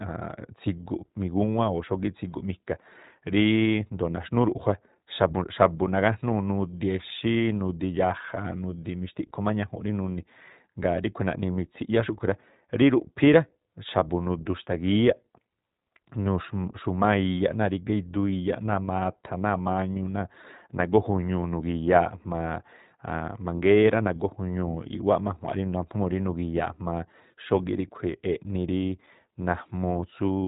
tsiguꞌ migúwán o̱ xógíꞌ tsiguꞌ mika. Rííndo̱o naxnúú ruꞌjua xa̱bu̱ nagájnúu̱ nudi exí, nudi yaja, nudi mixtiꞌkhu má ñajunꞌ rí nuni̱ ngaa̱ ríꞌkhu̱ naꞌni mitsiꞌyá. Rí ruꞌphíí rá xa̱bu̱ nudu xtagíyáꞌ, nuxu̱máa̱ iyaꞌ náa̱ rígá iduu iyaꞌ náa̱ matha náa̱ mañu, náa̱ nagó juñuu̱ nugi̱yaa̱ꞌ jma̱a mangera i̱ꞌwáꞌ má a̱jua̱nꞌ rí najmúu̱ nugi̱̱yaa̱ꞌ jma̱a xógíꞌ ríꞌkhui̱ eꞌni rí najmuu tsú